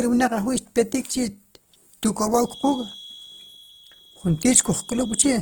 ri wnaq xtpetik xti' k'ob'ook quuk' juntiir xkuj k'lub' k'chi'